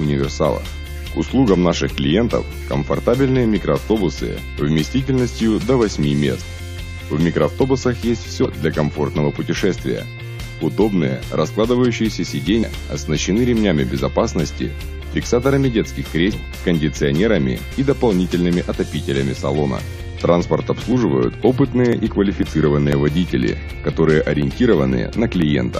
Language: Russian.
Универсала. К услугам наших клиентов комфортабельные микроавтобусы вместительностью до 8 мест – в микроавтобусах есть все для комфортного путешествия. Удобные, раскладывающиеся сиденья оснащены ремнями безопасности, фиксаторами детских кресел, кондиционерами и дополнительными отопителями салона. Транспорт обслуживают опытные и квалифицированные водители, которые ориентированы на клиента.